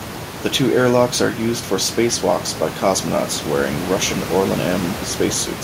The two airlocks are used for spacewalks by cosmonauts wearing Russian Orlan-M spacesuits.